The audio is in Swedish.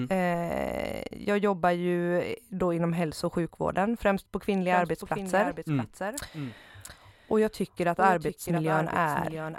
Eh, jag jobbar ju då inom hälso och sjukvården, främst på kvinnliga arbetsplatser. Mm. Och jag tycker att arbetsmiljön är